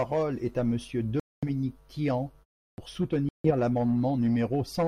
parole est à Monsieur Dominique Tian, pour soutenir l’amendement numéro cent